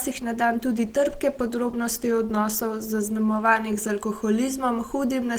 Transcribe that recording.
na dan tudi trpke podrobnosti odnosov, zaznamovanih z alkoholizmom, hudim